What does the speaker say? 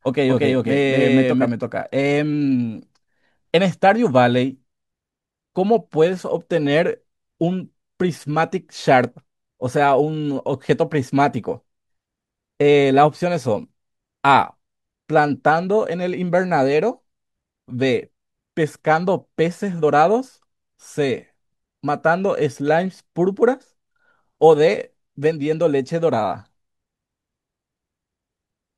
Ok, ok, me, me toca, me toca. Em, en Stardew Valley, ¿cómo puedes obtener un prismatic shard? O sea, un objeto prismático. Eh, las opciones son... A. Plantando en el invernadero. B. Pescando peces dorados. C. Matando slimes púrpuras. O D. Vendiendo leche dorada.